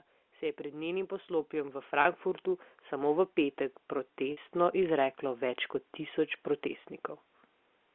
se je pred njenim poslopjem v Frankfurtu samo v petek protestno izreklo več kot tisoč protestnikov.